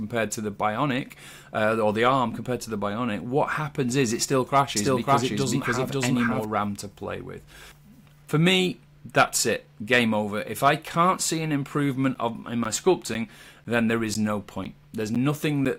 compared to the Bionic uh, or the ARM compared to the Bionic, what happens is it still crashes because it doesn't have any more RAM to play with. For me, that's it. Game over. If I can't see an improvement of, in my sculpting, then there is no point. There's nothing that,